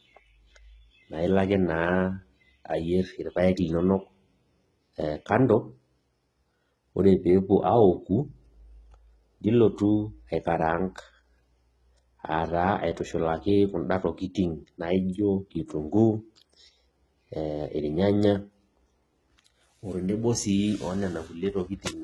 na ilo ake naa ayier irpaek linonok kando, ore pepuo aoku, nilotu aikaraank. Ataa aitushulaki kunda tokiting' naijo kitunkuu, irnyanya, o tenebo si onena kulie tokiting'